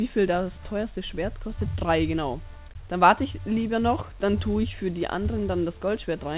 wie viel das teuerste Schwert kostet. Drei, genau. Dann warte ich lieber noch, dann tue ich für die anderen dann das Goldschwert rein.